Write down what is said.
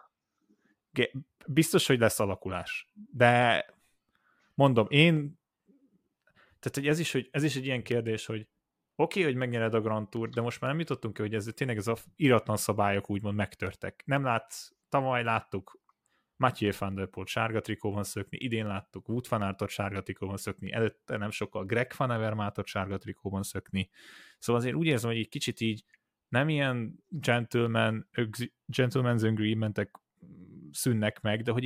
Biztos, hogy lesz alakulás, de mondom, én tehát hogy ez, is, hogy ez is egy ilyen kérdés, hogy oké, okay, hogy megnyered a Grand Tour, de most már nem jutottunk ki, hogy ez tényleg ez a iratlan szabályok úgymond megtörtek. Nem lát, tavaly láttuk Mathieu van der Poel sárga trikóban szökni, idén láttuk Wood van Aertot sárga trikóban szökni, előtte nem sokkal Greg van Evermátot sárga trikóban szökni. Szóval azért úgy érzem, hogy egy kicsit így nem ilyen gentleman, gentleman's agreementek mm, szűnnek meg, de hogy